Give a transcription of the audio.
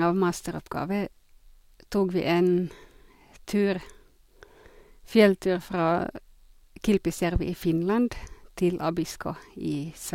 av masteroppgave, tok vi en tur fjelltur fra Kilpisjärvi i Finland til Abisko i